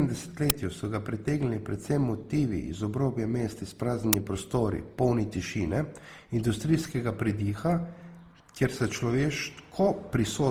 desetletju so ga pritegnili predvsem motivi iz obrobja mesta, izpraznjeni prostori, polni tišine, industrijskega pridiha, kjer se človeško